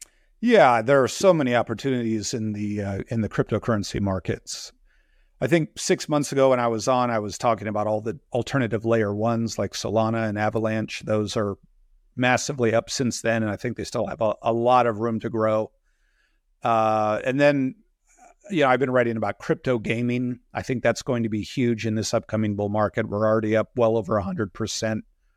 Yeah, there are so many opportunities in the uh, in the cryptocurrency markets. I think six months ago when I was on, I was talking about all the alternative layer ones like Solana and Avalanche. Those are massively up since then, and I think they still have a, a lot of room to grow. Uh, and then, you know, I've been writing about crypto gaming. I think that's going to be huge in this upcoming bull market. We're already up well over hundred percent